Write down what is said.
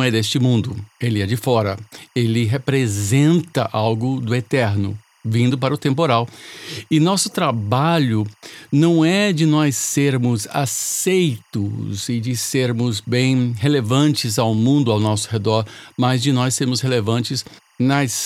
é deste mundo. Ele é de fora. Ele representa algo do eterno, vindo para o temporal. E nosso trabalho não é de nós sermos aceitos e de sermos bem relevantes ao mundo ao nosso redor, mas de nós sermos relevantes na